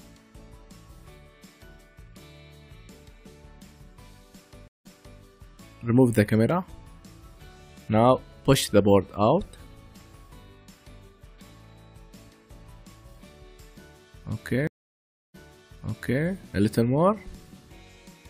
Remove the camera. Now push the board out. Okay, a little more.